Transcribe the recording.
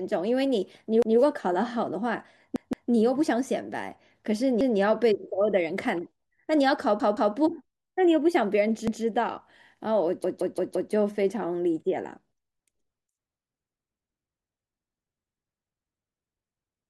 这种，因为你你如果考得好的话，你又不想显摆，可是你要被所有的人看，那你要考不好那你又不想别人知道，然后我就非常理解啦。